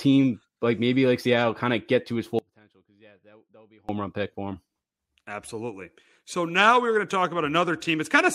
team like maybe like Seattle kind of get to his full home run pick for him. Absolutely. So now we're going to talk about another team. It's kind of